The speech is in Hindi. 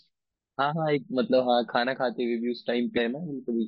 हाँ हाँ एकदम मतलब हाँ खाना खाते हुए भी उस टाइम है ना बिल्कुल